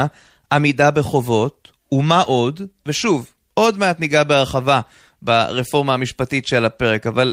עמידה בחובות, ומה עוד? ושוב, עוד מעט ניגע בהרחבה ברפורמה המשפטית שעל הפרק, אבל